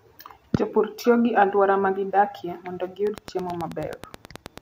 Jopur tiyo gi alwora ma gidakie mondo giyud chiemo maber.